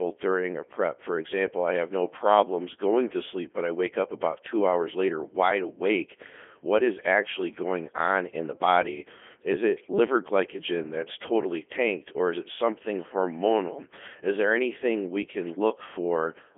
during a prep, for example, I have no problems going to sleep, but I wake up about two hours later wide awake. What is actually going on in the body? Is it liver glycogen that's totally tanked, or is it something hormonal? Is there anything we can look for